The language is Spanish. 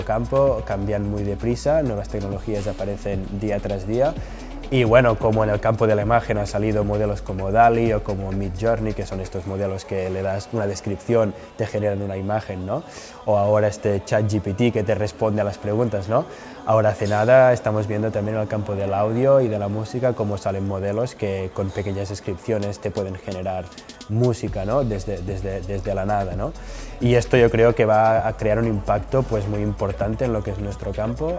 campo cambian muy deprisa, nuevas tecnologías aparecen día tras día y bueno, como en el campo de la imagen han salido modelos como DALI o como Mid Journey, que son estos modelos que le das una descripción, te generan una imagen, ¿no? O ahora este ChatGPT que te responde a las preguntas, ¿no? Ahora hace nada estamos viendo también en el campo del audio y de la música cómo salen modelos que con pequeñas descripciones te pueden generar música, ¿no? Desde, desde, desde la nada, ¿no? Y esto yo creo que va a crear un impacto pues muy importante en lo que es nuestro campo